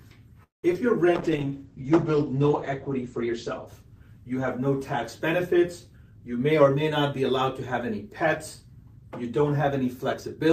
If you're renting, you build no equity for yourself. You have no tax benefits. You may or may not be allowed to have any pets. You don't have any flexibility,